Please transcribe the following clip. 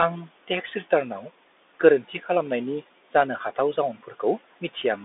आं टेक्स रिटार्नाव गोरोन्थि खालामनायनि जानो हाथाव जाउनफोरखौ मिथियामोन।